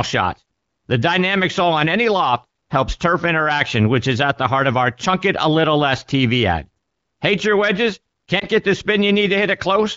shots. The dynamic sole on any loft helps turf interaction, which is at the heart of our Chunk It A Little Less TV ad. Hate your wedges? Can't get the spin you need to hit it close?